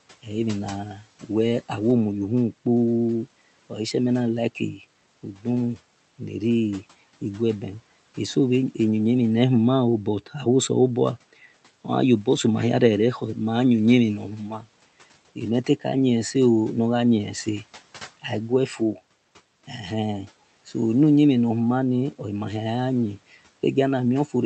Elemhi na wel awo muyu hu kpooo oleshie mel na liki edu ne ri igueben eso eyi uyinmhon nehumen oo bit ahuo selobual oyayobo suma hia ere ekhor m ma gha yi uyimhi nor human enetaka yin ese oo gha yin ese aigue fo ehel enuyin no hima ni olima yan gha yin mjegiana mieofure